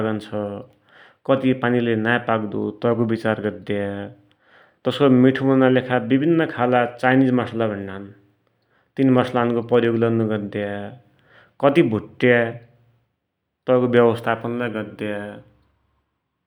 पाकुन्छ, कति पानीले नाइ पाक्दो, तैको विचार गद्या । तसोइ मीठो बनुनाकी विभिन्न खालका चाइनीज मसला भुण्णान तिन मसलानको प्रयोगलै नगद्या, कति भुट्या, तैको व्यवस्थापन लै गद्या ।